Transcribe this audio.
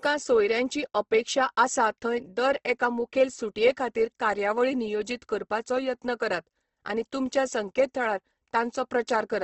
सोयऱ्यांची अपेक्षा आसा थंय दर एका मुखेल सुटये खातीर कार्यावळी नियोजीत करपाचो यत्न करात, आनी तुमच्या संकेतथळार तांचो प्रचार करात.